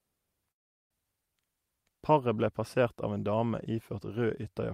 Paret ble passert av en dame iført rød ytterjakke.